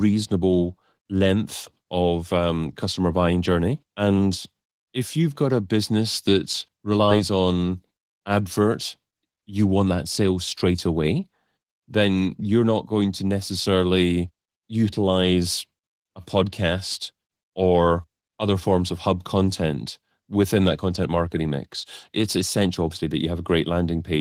reasonable length of um, customer buying journey. And if you've got a business that relies on advert, you want that sale straight away, then you're not going to necessarily utilize a podcast or other forms of hub content within that content marketing mix, it's essential, obviously, that you have a great landing page